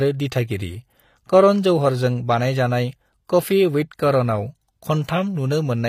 आरो दिथागिरि करण जौहरजों बानजायजानाय कॉफी विद करणआव खुनथाम नुनो मोन्नाय